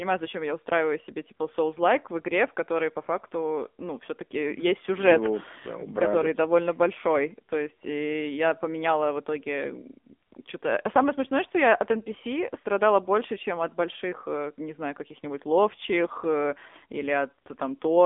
понимаю, зачем я устраиваю себе типа Souls-like в игре, в которой по факту, ну, все-таки есть сюжет, Его, да, который довольно большой. То есть и я поменяла в итоге что-то... А самое смешное, что я от NPC страдала больше, чем от больших, э, не знаю, каких-нибудь ловчих э, или от там